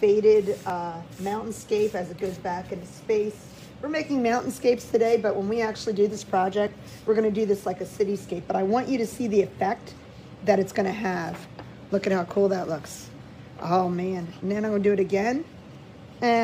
faded uh, mountainscape as it goes back into space. We're making mountainscapes today, but when we actually do this project, we're gonna do this like a cityscape. But I want you to see the effect that it's gonna have. Look at how cool that looks. Oh man, and then I'm gonna do it again and